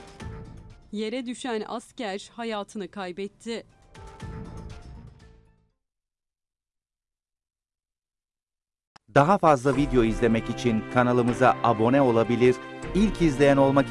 Yere düşen asker hayatını kaybetti. Daha fazla video izlemek için kanalımıza abone olabilir ilk izleyen olmak